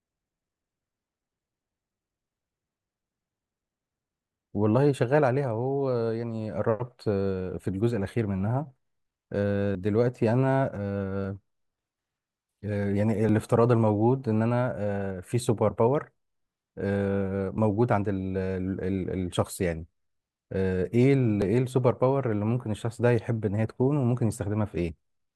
والله شغال عليها اهو آه، يعني قربت آه، في الجزء الاخير منها آه، دلوقتي انا آه، آه، يعني الافتراض الموجود ان انا آه، في سوبر باور آه، موجود عند ال- ال- ال- الشخص يعني آه، ايه ال- ايه السوبر باور اللي ممكن الشخص ده يحب ان هي تكون وممكن يستخدمها في ايه